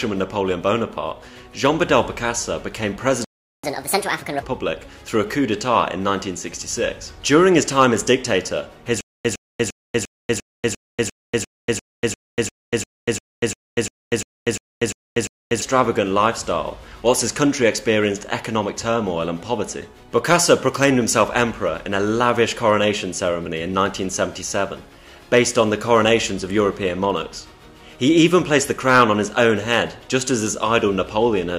with Napoleon Bonaparte, Jean Bedel Bokassa became president of the Central African Republic through a coup d'etat in 1966. During his time as dictator, his extravagant lifestyle, whilst his country experienced economic turmoil and poverty. Bokassa proclaimed himself emperor in a lavish coronation ceremony in 1977 based on the coronations of European monarchs. He even placed the crown on his own head, just as his idol Napoleon had